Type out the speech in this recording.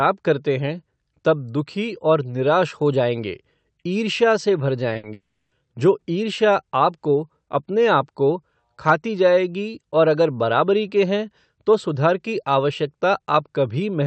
करते हैं, तब दुखी और निराश हो जाएँगे, ईर्ष्या से भर जाएँगे, जो ईर्ष्या आपको, अपने आप को, खाती जाएगी और अगर बराबरी के हैं, तो सुधार की आवश्यकता आप कभी